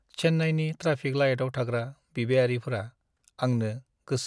चेन्नाइनि ट्राफिक लाइटआव थाग्रा बिबायारिफोरा आंनो गोसो